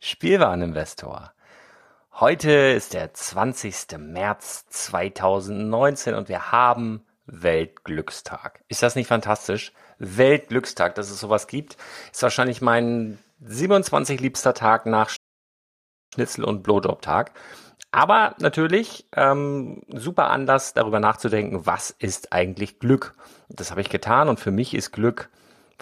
Spielwareninvestor. Heute ist der 20. März 2019 und wir haben Weltglückstag. Ist das nicht fantastisch? Weltglückstag, dass es sowas gibt, ist wahrscheinlich mein 27 liebster Tag nach Schnitzel- und Blowjob-Tag. Aber natürlich ähm, super Anlass, darüber nachzudenken, was ist eigentlich Glück? Das habe ich getan und für mich ist Glück,